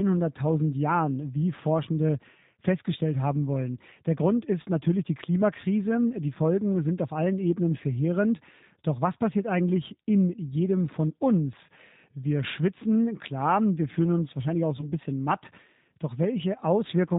100.000 Jahren, wie Forschende festgestellt haben wollen. Der Grund ist natürlich die Klimakrise. Die Folgen sind auf allen Ebenen verheerend. Doch was passiert eigentlich in jedem von uns? Wir schwitzen, klar, wir fühlen uns wahrscheinlich auch so bisschen matt. Doch welche Auswirkungen